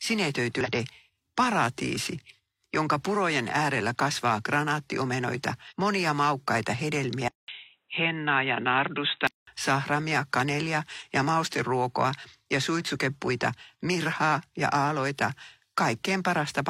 sinetöity lähde, paratiisi, jonka purojen äärellä kasvaa granaattiomenoita, monia maukkaita hedelmiä, hennaa ja nardusta, sahramia, kanelia ja mausteruokoa ja suitsukepuita, mirhaa ja aaloita, kaikkein parasta